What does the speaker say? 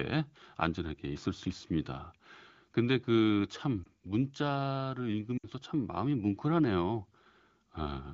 안전하게 있을 수 있습니다. 근데 그 참 문자를 읽으면서 참 마음이 뭉클하네요. 아,